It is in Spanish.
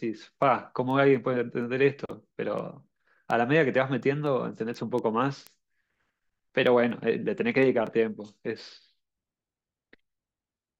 decís, pa, ¿cómo alguien puede entender esto? Pero a la medida que te vas metiendo, entendés un poco más. Pero bueno, eh, le tenés que dedicar tiempo. Es...